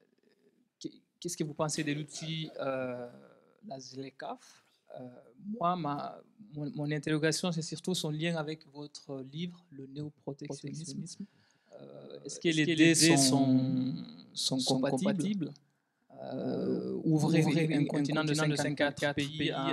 qu'est-ce que vous pensez de l'outil euh, la Moi, ma, mon, interrogation, c'est surtout son lien avec votre livre, Le néoprotectionnisme. Est-ce que les deux sont, sont compatibles ouvrir un continent de 54 pays